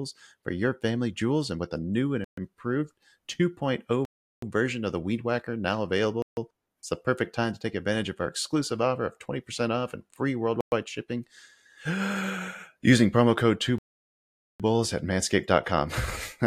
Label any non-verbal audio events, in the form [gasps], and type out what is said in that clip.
for your family jewels and with a new and improved 2.0 version of the Weed Whacker now available. It's the perfect time to take advantage of our exclusive offer of 20% off and free worldwide shipping [gasps] using promo code two bulls at manscaped.com. [laughs]